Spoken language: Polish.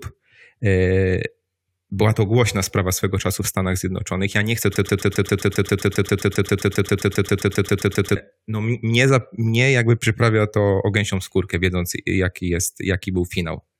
Była to głośna sprawa swego czasu w Stanach Zjednoczonych. Ja nie chcę no, mnie, mnie jakby przyprawia to o gęsią skórkę, wiedząc jaki, jest, jaki był finał